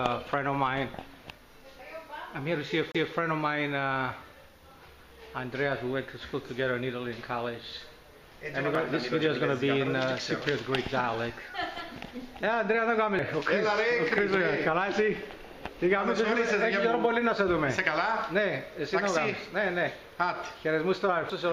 a friend of mine. I'm here to see a friend of mine, uh, Andreas. We went to school together in Italy in college. And we're gonna, this video is going to be in uh, Cypriot Greek dialect. Yeah, Andreas, να κάνεις ρε. Ο Κρίσος, καλά εσύ. Τι κάνεις, έχει τώρα πολύ να σε δούμε. Είσαι καλά. Ναι, εσύ να κάνεις. Ναι, ναι. Χαιρεσμούς στο αρφό σου, σε όλη